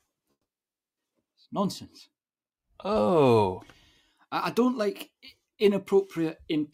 nonsense. Oh. I don't like inappropriate